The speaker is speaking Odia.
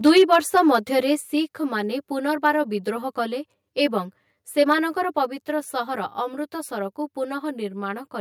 ଦୁଇ ବର୍ଷ ମଧ୍ୟରେ ଶିଖମାନେ ପୁନର୍ବାର ବିଦ୍ରୋହ କଲେ, ଏବଂ ସେମାନଙ୍କର ପବିତ୍ର ସହର ଅମୃତସରକୁ ପୁନଃନିର୍ମାଣ